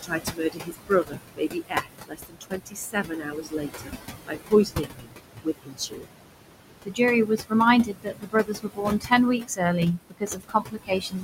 tried to murder his brother, baby F, less than 27 hours later by poisoning him with insulin. The jury was reminded that the brothers were born 10 weeks early because of complications